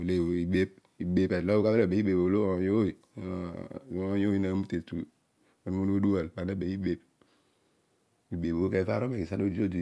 lo obele obebh ibebh oolo. oiy ooy naa mute atu kezobho odual pana ta bebh